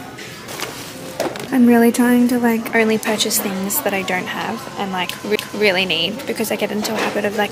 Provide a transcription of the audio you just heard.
I'm really trying to like only purchase things that I don't have and like really need because I get into a habit of like,